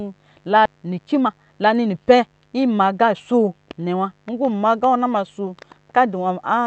kilani ni ci ma ima gasa nɛwa, nkɔ ɔn magawɔ maso cɛ kā